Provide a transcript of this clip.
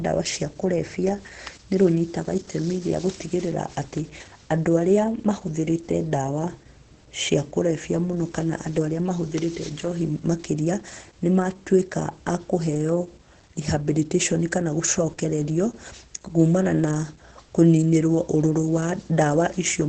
ndawa cia kũrebia, nĩ rũnyitaga itemi rĩa gũtigĩrĩra atĩ, andũ arĩa mahũthĩrĩte ndawa cia kũrebia mũno, kana andũ arĩa mahũthĩrĩte njohi mũno makĩria, nĩmatuĩka a kũheyo rehabilitation, kana gũcokererio, kuumana na kũninĩrwo ũrũrũ wa ndawa icio